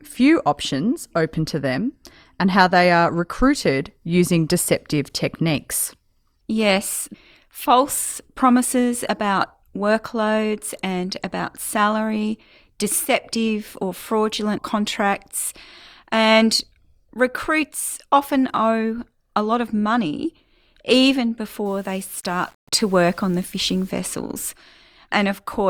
few options open to them, and how they are recruited using deceptive techniques. Yes, false promises about workloads and about salary, deceptive or fraudulent contracts, and recruits often owe a lot of money even before they start to work on the fishing vessels. And of